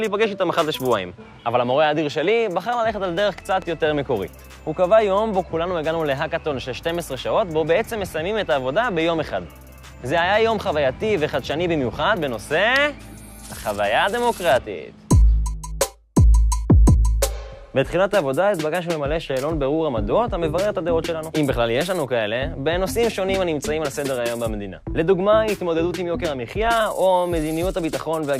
ולהיפגש איתם אחת לשבועיים. אבל המורה האדיר שלי בחר ללכת על דרך קצת יותר מקורית. הוא קבע יום בו כולנו הגענו להאקתון של 12 שעות, בו בעצם מסיימים את העבודה ביום אחד. זה היה יום חווייתי וחדשני במיוחד בנושא החוויה הדמוקרטית. בתחילת העבודה התבקשנו למלא שאלון ברור עמדות המברר את הדעות שלנו, אם בכלל יש לנו כאלה, בנושאים שונים הנמצאים על סדר היום במדינה. לדוגמה, התמודדות עם יוקר המחיה, או מדיניות הביטחון